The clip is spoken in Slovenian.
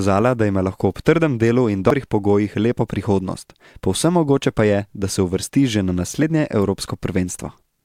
pokazala, da ima lahko ob trdem delu in dobrih pogojih lepo prihodnost, povsem mogoče pa je, da se uvrsti že na naslednje evropsko prvenstvo.